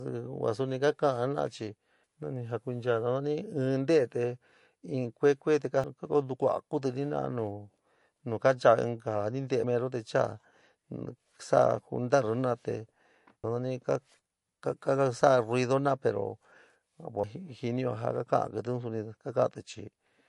va soni kaka´a jena´achi ni jakunchaa í ntete te in kue, kue te ña jantukuka kutiti ño kancha ñinka ño ñintele primero chaa soa ñiñi jenoi ñinte kaa soma soó ñeniña pero va ñiño ja takaa kitka somi te lukooti- chi